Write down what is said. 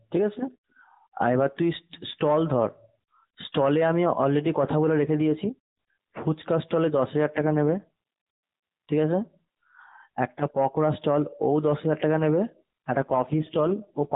ঠিক আছে আর এবার তুই স্টল ধর স্টলে আমি অলরেডি কথা বলে রেখে দিয়েছি ফুচকা স্টলে দশ হাজার টাকা নেবে ঠিক আছে একটা পকোড়া স্টল ও দশ হাজার টাকা নেবে একটা কফি স্টল ও